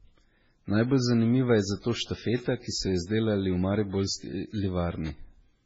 Najbolj zanimiva je zato štafeta, ki so jo izdelali v Mariborski livarni.